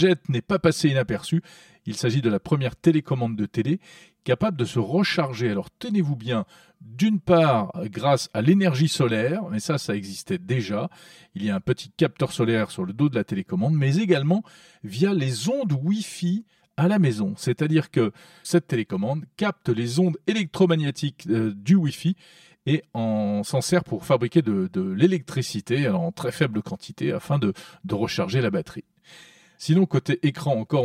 n'est pas passé inaperçu. Il s'agit de la première télécommande de télé capable de se recharger. Alors tenez-vous bien, d'une part grâce à l'énergie solaire, mais ça ça existait déjà, il y a un petit capteur solaire sur le dos de la télécommande, mais également via les ondes Wi-Fi à la maison. C'est-à-dire que cette télécommande capte les ondes électromagnétiques euh, du Wi-Fi et en s'en sert pour fabriquer de, l'électricité en très faible quantité afin de, recharger la batterie. Sinon, côté écran encore,